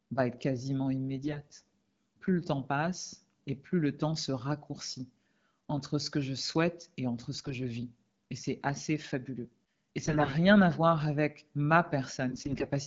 va être quasiment immédiate. Plus le temps passe et plus le temps se raccourcit entre ce que je souhaite et entre ce que je vis. Et c'est assez fabuleux. Et ça n'a rien à voir avec ma personne, c'est une capacité